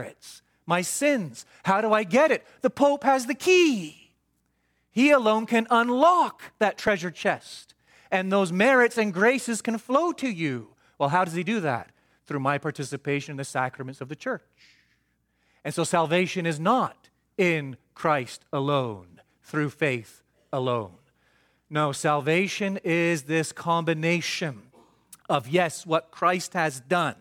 my sins. How do I get it? The Pope has the key. He alone can unlock that treasure chest, and those merits and graces can flow to you. Well, how does he do that? Through my participation in the sacraments of the church. And so salvation is not in Christ alone, through faith alone. No, salvation is this combination of, yes, what Christ has done,